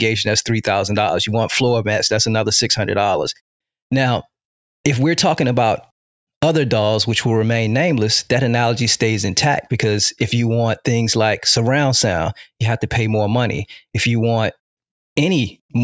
navigation, that's three thousand dollars. You want floor mats, that's another six hundred dollars. Now, if we're talking about other DAWs, which will remain nameless, that analogy stays intact because if you want things like surround sound, you have to pay more money. If you want any